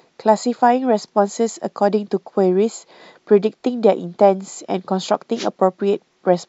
classifying responses according to queries predicting their intents and constructing appropriate